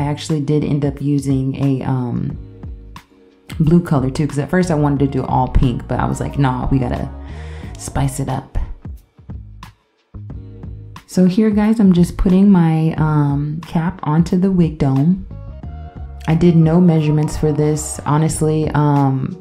actually did end up using a um, blue color too, because at first I wanted to do all pink, but I was like, nah, we gotta spice it up. So here guys, I'm just putting my um, cap onto the wig dome. I did no measurements for this. Honestly, um,